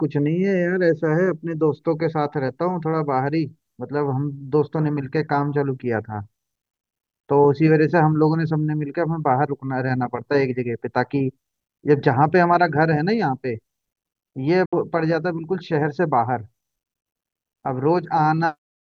कुछ नहीं है यार ऐसा है अपने दोस्तों के साथ रहता हूँ थोड़ा बाहरी मतलब हम दोस्तों ने मिलके काम चालू किया था तो उसी वजह से हम लोगों ने सबने मिलकर हमें बाहर रुकना रहना पड़ता है एक जगह पे ताकि जब जहाँ पे हमारा घर है ना यहाँ पे ये वो पड़ जाता है बिल्कुल शहर से बाहर अब रोज आना